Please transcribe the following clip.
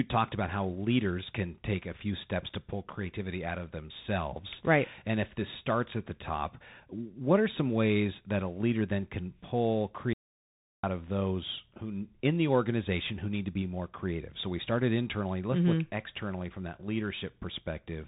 talked about how leaders can take a few steps to pull creativity out of themselves. Right. And if this starts at the top, what are some ways that a leader then can pull creativity out of those who in the organization who need to be more creative? So we started internally. Let's mm-hmm. look externally from that leadership perspective